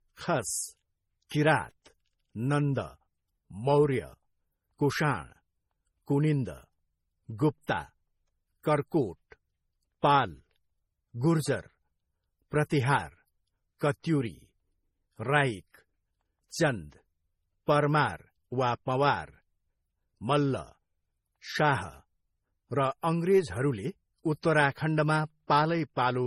खस, किरात, नन्द, मौर्य, कुषाण, कुनिन्द, गुप्ता, कर्कोट, पाल, गुर्जर, प्रतिहार, कत्युरी, राइक, चन्द, परमार वा पँवार, मल्ल, शाह र अङ्ग्रेजहरूले उत्तराखण्डमा पालैपालो